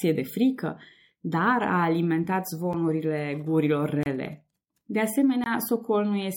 de frică, dar a alimentat zvonurile gurilor rele. De asemenea, Socol nu e